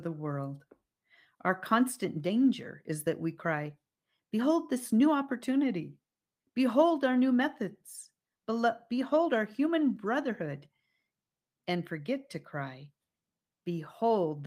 the world. Our constant danger is that we cry, Behold this new opportunity! Behold our new methods! Behold our human brotherhood! And forget to cry, Behold